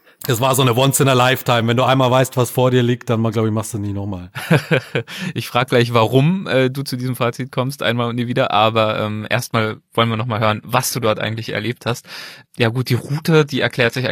Es war so eine Once in a Lifetime. Wenn du einmal weißt, was vor dir liegt, dann glaube ich, machst du nie nochmal. ich frage gleich, warum äh, du zu diesem Fazit kommst, einmal und nie wieder. Aber ähm, erstmal wollen wir nochmal hören, was du dort eigentlich erlebt hast. Ja gut, die Route, die erklärt sich